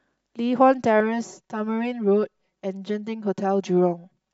Li Hwan Terrace Tamarind Road and Genting Hotel Jurong